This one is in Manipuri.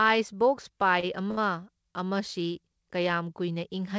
ꯑꯥꯏꯁꯕꯣꯛꯁ ꯄꯥꯏ ꯑꯃ ꯑꯃꯁꯤ ꯀꯌꯥꯝ ꯀꯨꯢꯅ